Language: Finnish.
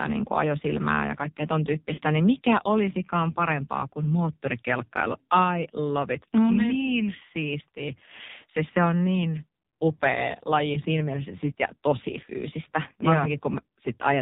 niin kuin ajosilmää ja kaikkea ton tyyppistä, niin mikä olisikaan parempaa kuin moottorikelkkailu? I love it. No niin. niin siisti. Siis se on niin upea laji siinä mielessä siis, ja tosi fyysistä, varsinkin Joo. kun sitten